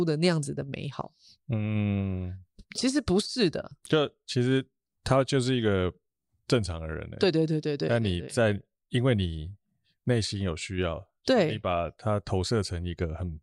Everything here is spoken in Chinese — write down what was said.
的那样子的美好。嗯，其实不是的，就其实他就是一个正常的人呢。对对对对对。那你在，因为你内心有需要，对，你把他投射成一个很